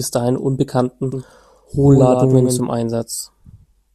bis dahin unbekannten Hohlladungen zum Einsatz.